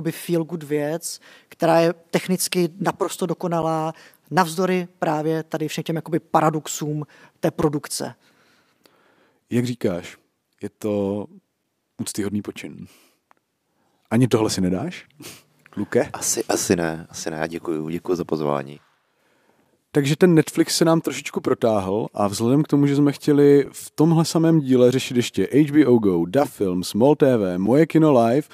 feel good věc, která je technicky naprosto dokonalá, navzdory právě tady všem těm jakoby paradoxům té produkce. Jak říkáš, je to úctyhodný počin. Ani tohle si nedáš? Luke? Asi, asi ne, asi ne, děkuji, děkuji za pozvání. Takže ten Netflix se nám trošičku protáhl a vzhledem k tomu, že jsme chtěli v tomhle samém díle řešit ještě HBO Go, Da Films, MOL TV, Moje kino live,